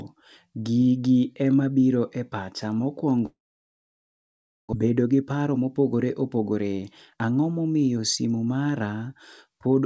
Gigi emabiro epacha. Mokuongo bedo gi paro mopogore opogore. Ang'o momiyo simu mara pod